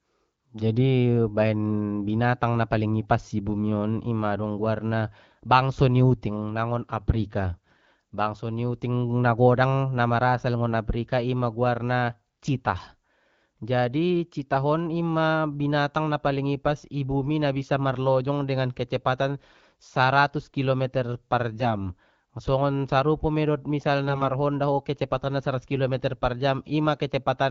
Jadi baen binatang na paling ipas i bumion ima adong guarna bangso ni uting nangon afrika bangso ni uting nagodang na marasal ngon afrika ima guarna citah, jadi citah on ima binatang na palig ipas i bumi na bisa marlojong dengan kecepatan saratus kilometer par jam songon sarupo mei dot misalna marhonda ho kecepatanna saratus kilometer par jam ima kecepatan